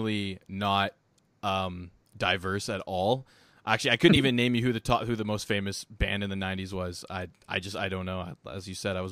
definitely not um, diverse at all. Actually, I couldn't even name you who the top, who the most famous band in the '90s was. I I just I don't know. As you said, I was